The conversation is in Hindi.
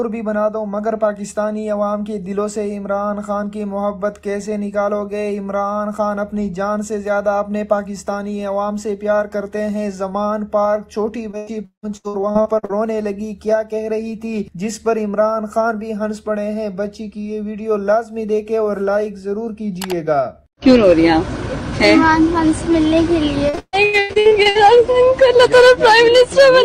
भी बना दो मगर पाकिस्तानी अवाम के दिलों से इमरान खान की मोहब्बत कैसे निकालोगे इमरान खान अपनी जान से ज़्यादा अपने पाकिस्तानी अवाम से प्यार करते हैं जमान पार्क छोटी बची पहुंची और वहां पर रोने लगी क्या कह रही थी जिस पर इमरान खान भी हंस पड़े हैं बच्ची की ये वीडियो लाजमी देखे और लाइक ज़रूर कीजिएगा क्यों रो रही इमरान खान से मिलने के लिए करती हूँ इमरान खान को प्राइम मिनिस्टर